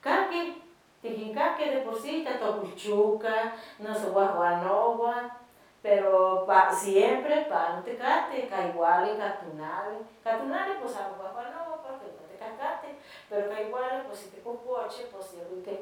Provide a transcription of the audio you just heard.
tiquincaquih. tiquincaqui de por sì, tlahtlacoulchucah. noso uahuanouah pero pa siempre panoticateh. ca igual ica tunale, ica tunale pos amo. uahuanoua porque oncan ticahcateh pero ica youali pos yoticohcuchih pos. yehuan ya